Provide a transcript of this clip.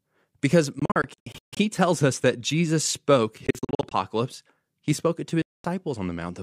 Because Mark, he tells us that Jesus spoke his little apocalypse he spoke it to his disciples on the Mount of